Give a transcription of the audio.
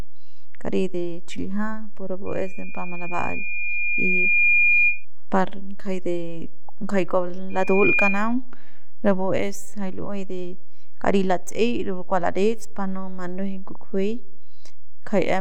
kari de chiljia pus rapu es pa malaba'ail y par ngjai de de jay kua latul kanaung rapu es lu'uey de kari latsey rapu kua larets pa no manuejeiñ kukjuey kjay em